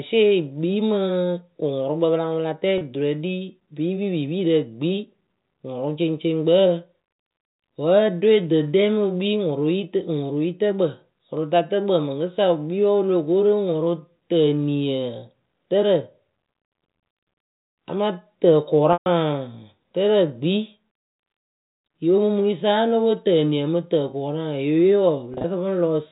ararɨsieye yɨ kpii mɨ kʊŋʊrʊkpǝ pɨ la ŋʊrʊ pɨ la tɛɛ duturǝ ɖii biipipiipiirǝ gbii, wɨwʊrʊceŋceŋkpǝǝǝ. Wǝ́ ɖɨwe dɨ dɛɛ mɨ wɨ kpii ŋʊrʊyitɨ wɨŋʊrʊyitǝkpǝ ŋʊrʊtatǝkpǝ mɨŋkɨsa wɨ kpii wǝ́ wɨ loh koo rɨ ŋʊrʊtǝniǝǝtǝrǝ. Amaa tǝkʊraŋaŋtǝrǝ gbii. Ŋyɨ omumuŋyɨsa ŋ́ a nóo pwo tǝniǝ mɨ tǝkʊraŋ pɨ lǝ́ǝ fɨ pɨ ŋ lɔ